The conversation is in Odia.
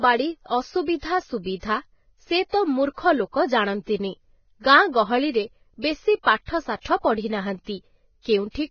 ଅସୁବିଧା ସୁବିଧା, ସେ ତ ମୂର୍ଖ ଲୋକ ଜାଣନ୍ତିନି । ଗାଁଗହଳିରେ ବେଶି ପାଠ ଶାଠ ପଢ଼ିନାହାନ୍ତି, କେଉଁଠି